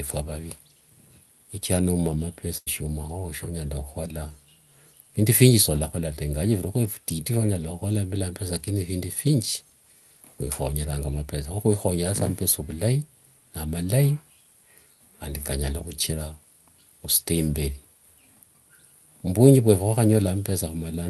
shichira nouma mapesa shiumao shuonyala khukolaa taa. Phindu vinji solakhola taa. Ingawaje khulio nende vititi fwonyala khukola bila mapesa lakini phindu vinji kwikhonyeranga mapesa. Kho nikhwekhonyerasa mapesa ovulai, namalai. Handi kanyala khuchira khusute imberi. Mvunji vwefu khwakhanyola mapesa khumalanga